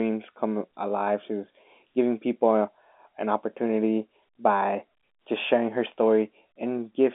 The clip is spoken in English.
dreams come alive. She's giving people an opportunity by just sharing her story and give